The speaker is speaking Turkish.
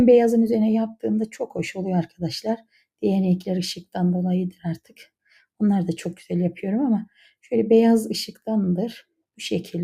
beyazın üzerine yaptığımda çok hoş oluyor arkadaşlar. Diğer renkler ışıktan dolayıdır artık. Onlar da çok güzel yapıyorum ama Şöyle beyaz ışıktandır. Bu şekilde